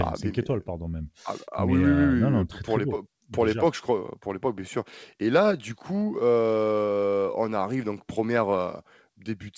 enfin 5 ah, étoiles, pardon même. Ah, ah oui, oui, oui, non, non, très, pour, l'époque. Pour l'époque, je crois, pour l'époque, bien sûr. Et là, du coup, euh, on arrive donc première euh, début de